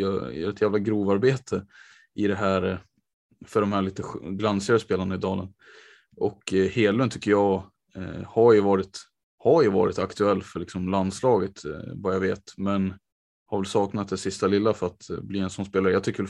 gör, gör ett jävla grovarbete i det här eh, för de här lite glansigare spelarna i Dalen. Och eh, Hedlund tycker jag Eh, har ju varit, har ju varit aktuell för liksom landslaget eh, vad jag vet, men har väl saknat det sista lilla för att eh, bli en sån spelare. Jag tycker väl